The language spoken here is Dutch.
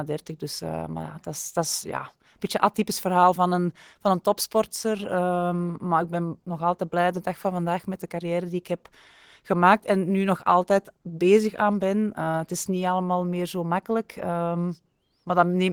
dertig. Dus maar dat is, dat is ja, een beetje atypisch verhaal van een, van een topsportster. Ehm, maar ik ben nog altijd blij de dag van vandaag met de carrière die ik heb gemaakt. En nu nog altijd bezig aan ben. het is niet allemaal meer zo makkelijk. Ehm, maar dat neemt